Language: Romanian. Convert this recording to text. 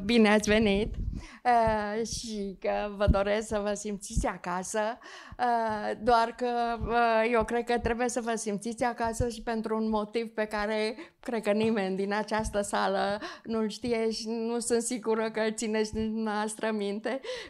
bine ați venit uh, și că vă doresc să vă simțiți acasă, doar că eu cred că trebuie să vă simțiți acasă și pentru un motiv pe care cred că nimeni din această sală nu-l știe și nu sunt sigură că îl țineți din noastră minte,